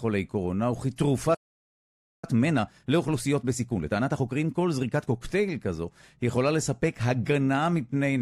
לחולי קורונה וכתרופת מנע לאוכלוסיות בסיכון. לטענת החוקרים, כל זריקת קוקטייל כזו יכולה לספק הגנה מפני